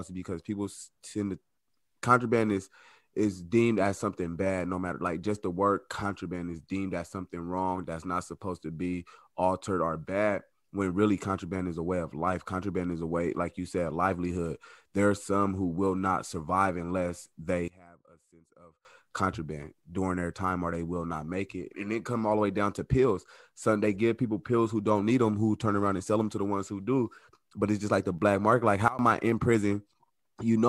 because people tend to contraband is is deemed as something bad no matter like just the word contraband is deemed as something wrong that's not supposed to be altered or bad when really contraband is a way of life. Contraband is a way, like you said, livelihood. There are some who will not survive unless they have a sense of contraband during their time or they will not make it. And it come all the way down to pills. Some they give people pills who don't need them, who turn around and sell them to the ones who do. But it's just like the black market. Like, how am I in prison? You know